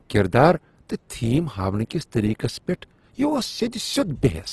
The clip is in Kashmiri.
کردار تہٕ تھیم ہاونہٕ کس طریقس پیٹھ۔ یہ اوس سیٚد سیوٚد بے حیس۔